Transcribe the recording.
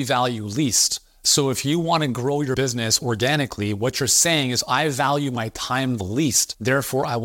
value least so if you want to grow your business organically, what you're saying is, I value my time least. Therefore, I will